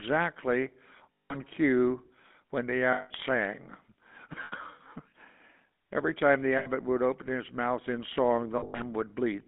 exactly on cue when the abbot sang. Every time the abbot would open his mouth in song, the lamb would bleat.